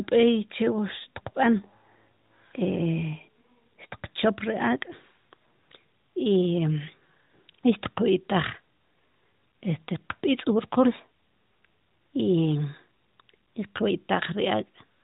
nab'ey chi wu xtikb'an xtikchop ri ak' i xtiqwitaaj este tqb'itz' wu rqul i tqwitaj ri ak'